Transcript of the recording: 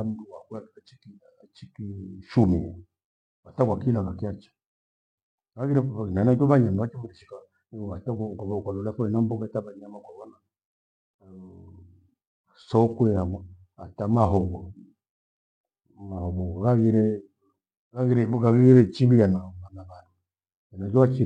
amdu wakwe wechiki aah! chikii- ishumie. Hata kwa kina nakyacha, haghire mndu nenakio manya maake weshika uwatho kuo nkovo nkulolee na mbuga ta vanyama kwaphona sokwe hamo, hata mahobo, mahobo ghaghire, ghaghirebu ghaghire chini ghanaomba na vandu henachio wachiirima